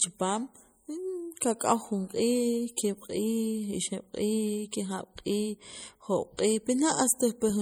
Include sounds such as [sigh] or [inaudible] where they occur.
chipaam [hesitation] kak'aw jun q'iij ki'ab' q'iij, ixeb' q'ii, kijab' q'iij, jo'oob' q'iij, pina' hasta